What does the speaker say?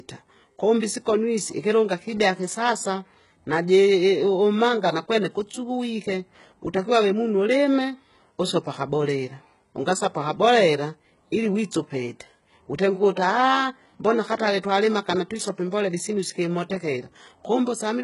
Kumbe isikonu isi ikilunga kibea kisasa, nji- i u- umangana kwene kutsuwuwike, utakiwa wemunu ulime, usope akabolela, ungasapa ababolela, ili uwise upete, wutenge ukuti mbona katale twalimaka natwisope imbolela isyinu sikimotemotekera. Kumbe usamile